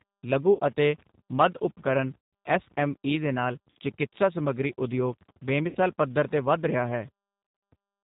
ਲਘੂ ਅਤੇ ਮੱਧ ਉਪਕਰਮ ਐਸਅੇਮਈ ਦੇ ਨਾਲ ਚਿਕਿਤਸਾ ਸਮੱਗਰੀ ਉਦਯੋਗ ਬੇਮਿਸਾਲ ਪੱਧਰ ਤੇ ਵੱਧ ਰਿਹਾ ਹੈ।